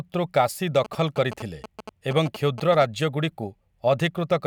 କାଶୀ ଦଖଲ୍ କରିଥିଲେ ଏବଂ କ୍ଷୁଦ୍ର ରାଜ୍ୟଗୁଡ଼ିକୁ ଅଧିକୃତ